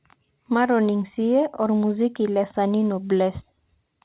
matoning siye ormuziki le sanino bless